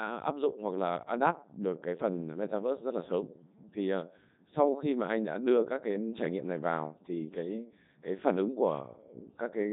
đã áp dụng hoặc là adapt được cái phần metaverse rất là sớm thì uh, sau khi mà anh đã đưa các cái trải nghiệm này vào thì cái cái phản ứng của các cái